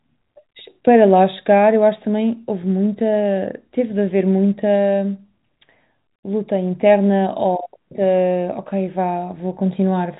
Para lá chegar, eu acho também houve muita, teve de haver muita luta interna ou luta, ok, vá, vou continuar a